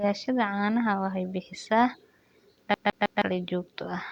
Dhaqashada caanaha waxay bixisaa dakhli joogto ah.